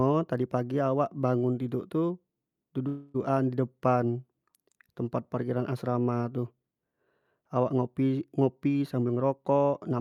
tadi pagi awak bangun tiduk tu duduk an di depan tempat parkiran asrama tu, awak ngopi-ngopi sambal ngerokok,